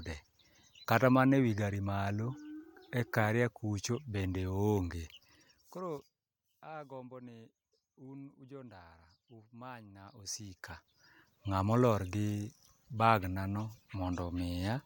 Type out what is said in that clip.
kata mana e wi gari malo e karia kucho bende oonge, koro agomboni un un jo ndara umanyna osika, ng'ama olor gi bagna no mondo omiya